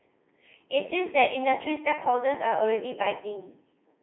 it seems that industry stakeholders are already biting